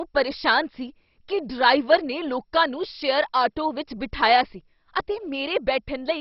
ਪਰੇਸ਼ਾਨ ਸੀ ਕੀ ਡਰਾਈਵਰ ਨੇ ਲੋਕਾਂ ਨੂੰ ਸ਼ੇਅਰ ਆਟੋ ਵਿੱਚ ਬਿਠਾਇਆ ਸੀ ਅਤੇ ਮੇਰੇ ਬੈਠਣ ਲਈ